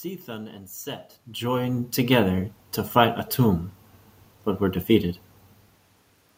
Chthon and Set joined together to fight Atum, but were defeated.